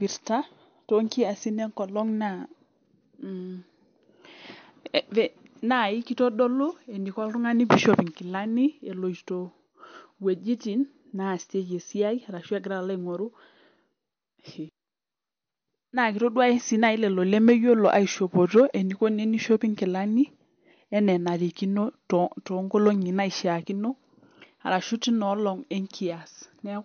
tonkiasin enkolong naa kitodolu eniko oltungani peishop nkilani eloito wuejitin naasieki esiai arashu egira alo aingoru na kitaduaya lolo lemeyiolo aishopoto eniko tenishop inkilani ana enenarikino tonkolongi naishaakino arashu tinaolong enkias